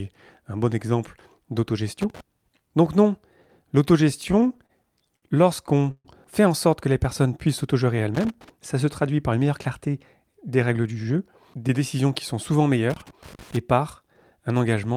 est un bon exemple d'autogestion. Donc non, l'autogestion, lorsqu'on fait en sorte que les personnes puissent s'autogérer elles-mêmes, ça se traduit par une meilleure clarté des règles du jeu, des décisions qui sont souvent meilleures et par un engagement